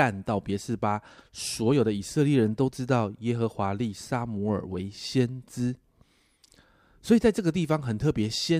旦到别是巴，所有的以色列人都知道耶和华立沙摩尔为先知。所以在这个地方很特别，先